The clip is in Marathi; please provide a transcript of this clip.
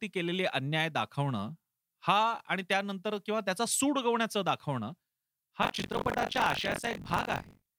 केलेले अन्याय दाखवणं हा आणि त्यानंतर किंवा त्याचा सूड गवण्याचं दाखवणं हा चित्रपटाच्या आशयाचा एक भाग आहे